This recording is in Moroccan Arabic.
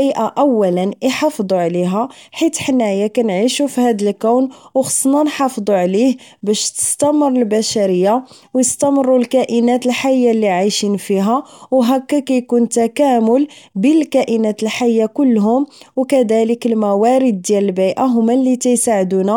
اولا احافضو عليها حيت حنايا كنعيشو فهاد الكون او خصنا نحافضو عليه باش تستمر البشرية او يستمرو الكائنات الحية اللي عايشين فيها او هكا كيكون تكامل بين الكائنات الحية كلهم او كدلك الموارد ديال البيئة هما اللي تيساعدونا